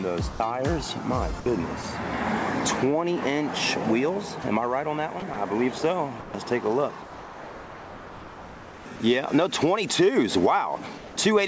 those tires. My goodness. 20 inch wheels. Am I right on that one? I believe so. Let's take a look. Yeah, no 22s. Wow.